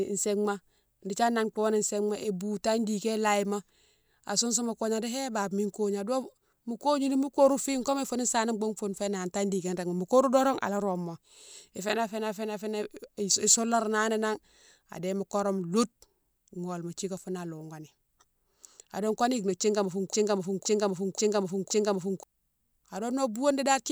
isig-ma, dékdi a nantighone sig-ma ibou tagne diké laye ma, asousoune kogné adi hé baba mine kognou ado mo kougnou nimo kourou fine ko mo yike fou sane boufoune fénan an tagne dikema rég-ma, mo korou doron ala rome mo, ifénan, fénan. fénan fénan, isourla nani nan adéma korome loute, gholma thiga foune alogani ado ko no yike no thigama foune ado no boughoni dane